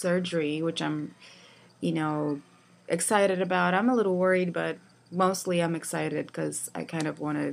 surgery, which I'm, you know, excited about. I'm a little worried, but mostly I'm excited because I kind of want to